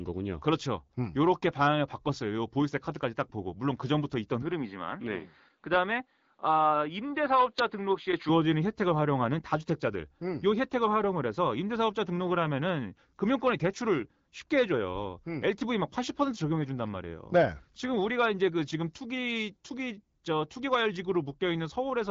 거군요. 그렇죠. 이렇게 음. 방향을 바꿨어요. 요 보이스 카드까지 딱 보고 물론 그 전부터 있던 흐름이지만 네. 그 다음에 아, 임대사업자 등록 시에 주어지는 혜택을 활용하는 다주택자들. 음. 요 혜택을 활용을 해서 임대사업자 등록을 하면은 금융권의 대출을 쉽게 해줘요. 음. LTV 막 80% 적용해준단 말이에요. 네. 지금 우리가 이제 그 지금 투기 투기 저 투기 과열지구로 묶여 있는 서울에서